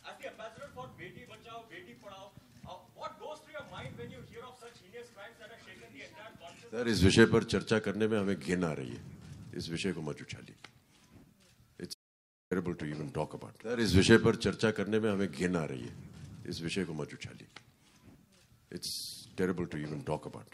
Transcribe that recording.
as the ambassador for Beti Bachao Beti Padhao sir uh, इस विषय पर चर्चा करने में हमें घिन आ रही है इस विषय को मत उछाली it's terrible to even talk about sir इस विषय पर चर्चा करने में हमें घिन आ रही है इस विषय को मत उछाली it's terrible to even talk about